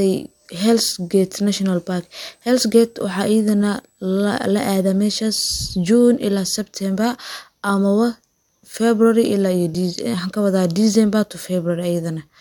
Hell's gate national park waxa la adaa meshaas June ilaa iyo September ama ba February ilaa iyo maxaan kawadaa December to February ayadane